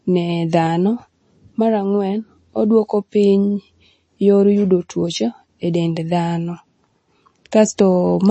ne dhano. Mar ang'wen oduoko piny yor yudo tuoche e dend dhano. Kasto